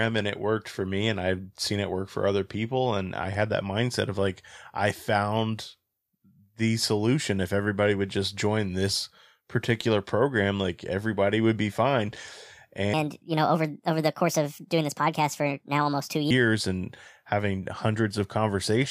and it worked for me and I've seen it work for other people. And I had that mindset of like, I found the solution. If everybody would just join this particular program, like everybody would be fine. And, you know, over, over the course of doing this podcast for now almost two years and having hundreds of conversations,